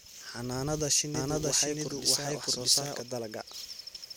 Xannaanada shinnidu waxay kordhisaa wax soo saarka dalagga.